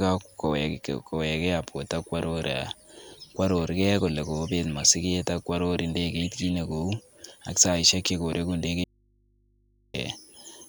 yekakowek airport ak kworor gei kole koibet mosiket ak kworor ndegeit kiit nekou ak saisiek chekoreku ndegeit